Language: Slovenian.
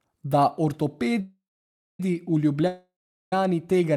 Da ortopedi v Ljubljani tega